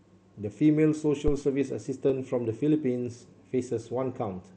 the female social service assistant from the Philippines faces one count